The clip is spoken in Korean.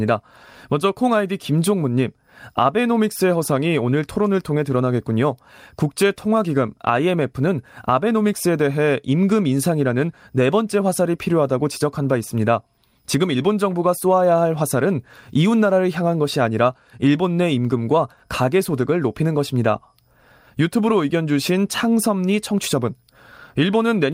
먼저 콩아이디 김종문님. 아베노믹스의 허상이 오늘 토론을 통해 드러나겠군요. 국제통화기금 IMF는 아베노믹스에 대해 임금 인상이라는 네 번째 화살이 필요하다고 지적한 바 있습니다. 지금 일본 정부가 쏘아야 할 화살은 이웃 나라를 향한 것이 아니라 일본 내 임금과 가계 소득을 높이는 것입니다. 유튜브로 의견 주신 창섭리 청취자분. 일본은 내년